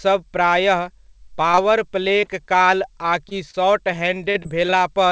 प्रायः पावर प्लेक काल आकि शॉर्ट हैण्डेड भेलापर